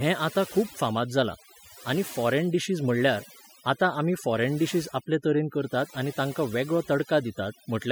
हें आतां खूब फामाद जालां. आनी फॉरेन डिशीज म्हणल्यार, आतां आमी फॉरेन डिशीज आपले तरेन करतात आनी तांकां वेगळो तडका दितात, म्हटल्यार